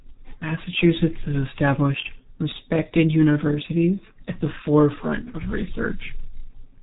Massachusetts has established respected universities at the forefront of research.